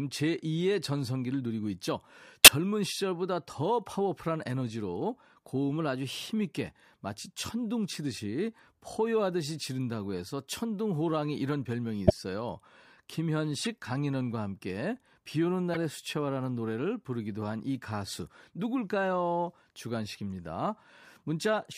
제2의 전성기를 누리고 있죠. 젊은 시절보다 더 파워풀한 에너지로 고음을 아주 힘있게 마치 천둥 치듯이 포효하듯이 지른다고 해서 천둥 호랑이 이런 별명이 있어요. 김현식, 강인원과 함께 비 오는 날의 수채화라는 노래를 부르기도 한 이 가수. 누굴까요? 주간식입니다. 문자